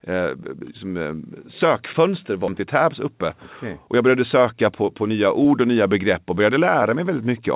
eh, liksom, sökfönster var 40-50 tabs uppe. Okay. Och jag började söka på, på nya ord och nya begrepp och började lära mig väldigt mycket